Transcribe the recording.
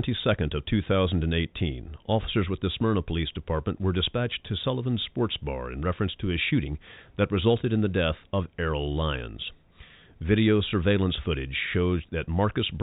22nd of 2018, officers with the Smyrna Police Department were dispatched to Sullivan's Sports Bar in reference to a shooting that resulted in the death of Errol Lyons. Video surveillance footage shows that Marcus